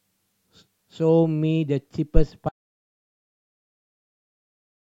show me the cheapest flights